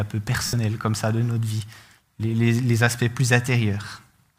peu personnels comme ça de notre vie, les, aspects plus intérieurs.